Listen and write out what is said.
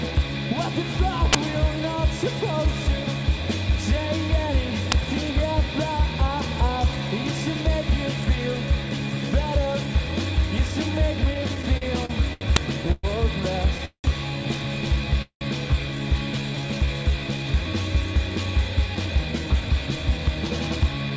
nothing's wrong, we're not supposed to say anything about Used to make you feel better, used to make me feel worthless